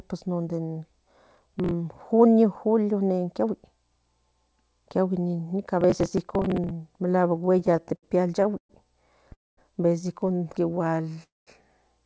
non de junio julio nen kiahuitl nica veces melacuatl nen güey ayepiatl yaguis